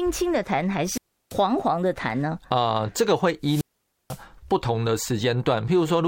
轻的痰还黄黄的痰呢？啊，这个会不同的时间段，譬如说，如